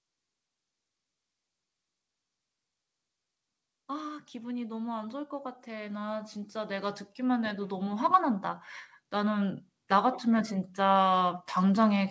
아, 기분이 너무 안 좋을 것 같아. 나 진짜 내가 듣기만 해도 너무 화가 난다. 나는, 나 같으면 진짜 당장에 경찰에